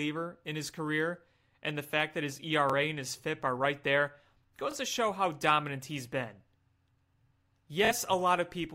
reliever in his career, and the fact that his ERA and his FIP are right there goes to show how dominant he's been. Yes, a lot of people